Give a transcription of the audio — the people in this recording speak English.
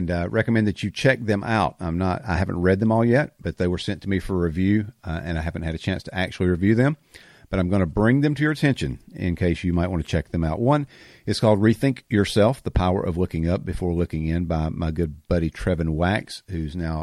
uh, recommend that you check them out. I'm not, I haven't read them all yet, but they were sent to me for review, uh, and I haven't had a chance to actually review them. But I'm going to bring them to your attention in case you might want to check them out. One is called Rethink Yourself The Power of Looking Up Before Looking In by my good buddy Trevin Wax, who's now